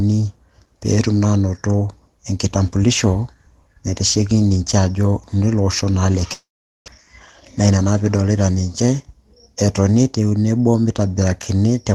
peetum naa aanoto enkitambulisho naitasheki ninche ajo inele oshi le naa ina naa piidolita ninche etoni tenebo mitobirakini